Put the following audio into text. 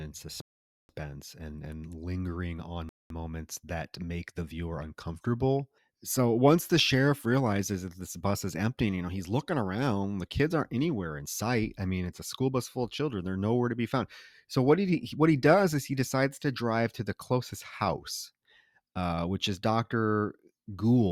and suspense and and lingering on moments that make the viewer uncomfortable. So once the sheriff realizes that this bus is empty, you know, he's looking around. The kids aren't anywhere in sight. I mean, it's a school bus full of children. They're nowhere to be found. So what he what he does is he decides to drive to the closest house, uh, which is Doctor Gould